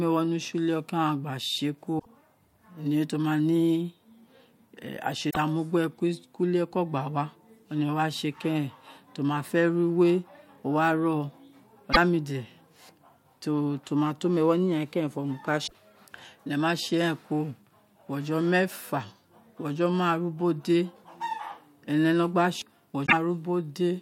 mu ewo ni use ulieko ghan gba se kuro oniye tomarie asetuliog a mu gbe kuri amo ulieko gba wa o ne wa sēē kereṅ toma fẹ rolue wa roo ọ laami de to mato me wo ni iyanyin kerento mo kase e̱we̱ ma se eṛe̱n wē kuro, ughojo̱ meeta ughojọ maaru biri ode ene nogba ughojo maaru bili ode.